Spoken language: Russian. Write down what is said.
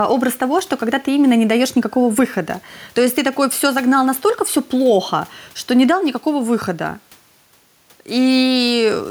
образ того, что когда ты именно не даешь никакого выхода. То есть ты такой все загнал настолько все плохо, что не дал никакого выхода. И,